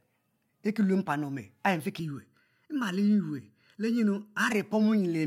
nriki lue mpam ome ayi mfe ki yue mmal nyue le nyinu ani pomo yin le